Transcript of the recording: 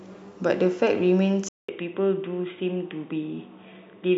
but the fact remains that people do seem to be